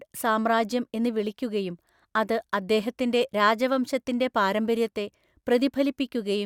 സാമ്രാജ്യം എന്ന് വിളിക്കുകയും അത് അദ്ദേഹത്തിന്‍റെ രാജവംശത്തിന്‍റെ പാരമ്പര്യത്തെ പ്രതിഫലിപ്പിക്കുകയും